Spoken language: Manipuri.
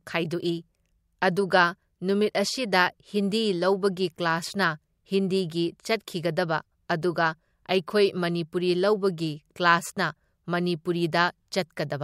ꯈꯥꯏꯗꯣꯛꯢ, ꯑꯗꯨꯒ ꯅꯨꯃꯤꯠ ꯑꯁꯤꯗ ꯍꯤꯟꯗꯤ ꯂꯧꯕꯒꯤ ꯀ꯭ꯂꯥꯁꯅ ꯍꯤꯟꯗꯤꯒꯤ ꯆꯠꯈꯤꯒꯗꯕ ꯑꯗꯨꯒ ꯑꯩꯈꯣꯏ ꯃꯅꯤꯄꯨꯔꯤ ꯂꯧꯕꯒꯤ ꯀ꯭ꯂꯥꯁꯅ ꯃꯅꯤꯄꯨꯔꯤꯗ ꯆꯠꯀꯗꯕ꯫